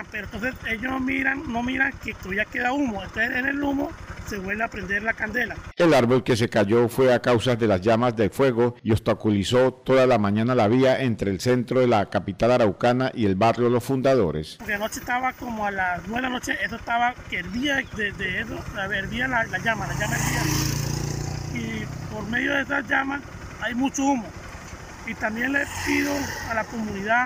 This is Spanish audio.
pero entonces ellos miran, no miran que todavía queda humo, entonces en el humo se vuelve a prender la candela. El árbol que se cayó fue a causa de las llamas de fuego y obstaculizó toda la mañana la vía entre el centro de la capital araucana y el barrio Los Fundadores. Porque anoche estaba como a las 9 de la noche, eso estaba que día de eso, la, la llama, la llama Y por medio de esas llamas hay mucho humo. Y también les pido a la comunidad